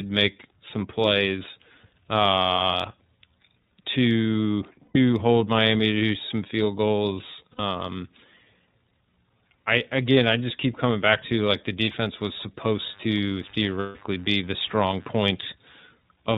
make some plays uh, to to hold Miami to some field goals. Um, I again, I just keep coming back to like the defense was supposed to theoretically be the strong point of